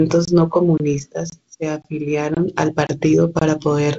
no comunistas se afiliaron al partido para poder